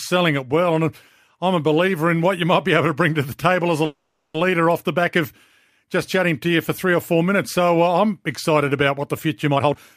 selling it well. And I'm a believer in what you might be able to bring to the table as a leader off the back of just chatting to you for three or four minutes. So uh, I'm excited about what the future might hold.